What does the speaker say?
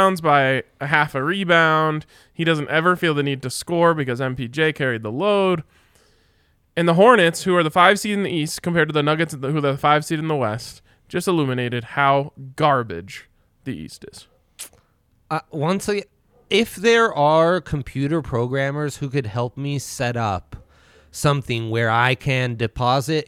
by a half a rebound. He doesn't ever feel the need to score because MPJ carried the load. And the Hornets, who are the five seed in the East compared to the Nuggets, who are the five seed in the West, just illuminated how garbage the East is. Uh, once again, if there are computer programmers who could help me set up something where I can deposit